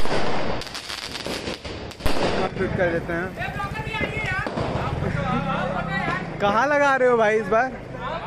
shoot कर देते हैं कहाँ लगा रहे हो भाई इस बार